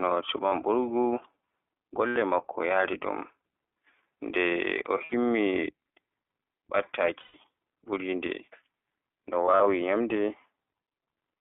cummburgu golle makko yaari ɗum. Nde o himmii battaaki, ɓuri ndee, no waawi ñamde